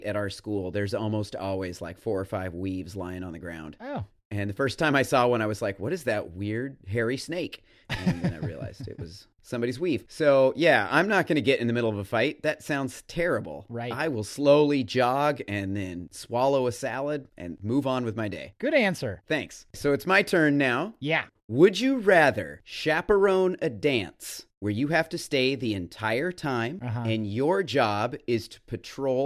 at our school, there's almost always like four or five weaves lying on the ground. Oh. And the first time I saw one, I was like, what is that weird hairy snake? And then I realized it was somebody's weave. So, yeah, I'm not going to get in the middle of a fight. That sounds terrible. Right. I will slowly jog and then swallow a salad and move on with my day. Good answer. Thanks. So, it's my turn now. Yeah. Would you rather chaperone a dance where you have to stay the entire time uh-huh. and your job is to patrol